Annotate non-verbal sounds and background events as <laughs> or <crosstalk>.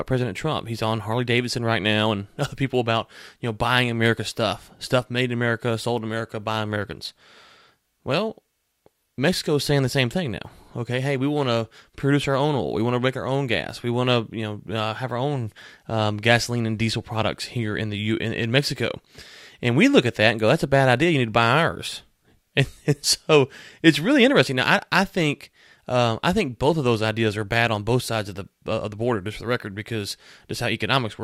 about President Trump. He's on Harley Davidson right now and <laughs> other people about, you know, buying America stuff, stuff made in America, sold in America by Americans. Well, Mexico's saying the same thing now. Okay, hey, we want to produce our own oil. We want to make our own gas. We want to, you know, uh, have our own um, gasoline and diesel products here in the U in, in, Mexico. And we look at that and go, that's a bad idea. You need to buy ours. And, <laughs> and so it's really interesting. Now, I, I think um, I think both of those ideas are bad on both sides of the uh, of the border, just for the record, because that's how economics